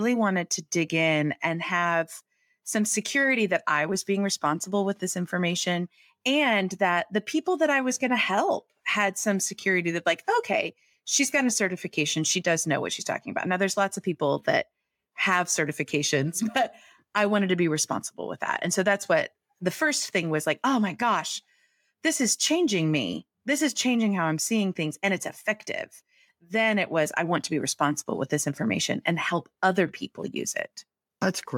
wanted to dig in and have some security that I was being responsible with this information and that the people that I was going to help had some security that like okay, she's got a certification, she does know what she's talking about. Now there's lots of people that have certifications, but I wanted to be responsible with that. And so that's what the first thing was like, oh my gosh, this is changing me. This is changing how I'm seeing things and it's effective. Then it was, I want to be responsible with this information and help other people use it. That's